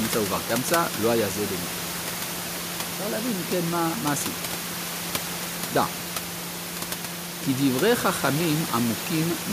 קמצא ובר קמצא, לא היה זה במקרה. אפשר להבין, כן, מה, מה הסיפור. דע, כי דברי חכמים עמוקים